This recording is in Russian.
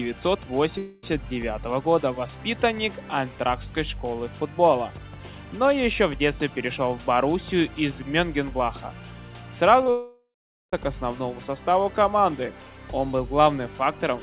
1989 года, воспитанник Антракской школы футбола. Но еще в детстве перешел в Боруссию из Мюнгенглаха. Сразу к основному составу команды. Он был главным фактором